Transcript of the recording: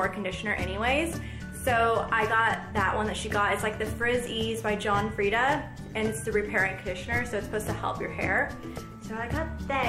more conditioner anyways. So I got that one that she got. It's like the Frizz Ease by John Frieda, and it's the repairing conditioner, so it's supposed to help your hair. So I got